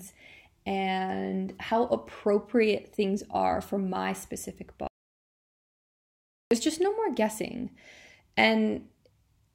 and how appropriate things are for my specific there's just no more guessing. And